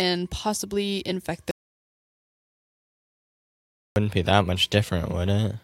and possibly infect their wouldn't be that much different, would it?